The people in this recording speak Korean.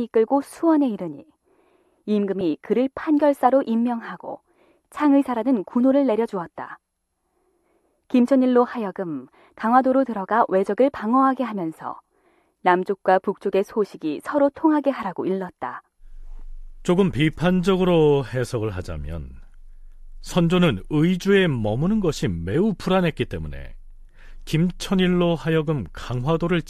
이끌고 수원에 이르니 임금이 그를 판결사로 임명하고 창의사라는 군호를 내려주었다. 김천일로 하여금 강화도로 들어가 외적을 방어하게 하면서 남쪽과 북쪽의 소식이 서로 통하게 하라고 일렀다. 조금 비판적으로 해석을 하자면 선조는 의주에 머무는 것이 매우 불안했기 때문에 김천일로 하여금 강화도를